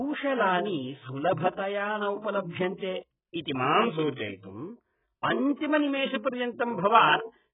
कौशलानि सुलभतया न उपलभ्यन्ते इति मां सूचयितुम् अन्तिमनिमेषपर्यन्तं भवान्